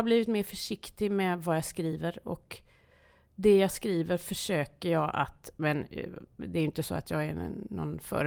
blivit mer försiktig med vad jag skriver och det jag skriver försöker jag att, men eh, det är inte så att jag är någon förebild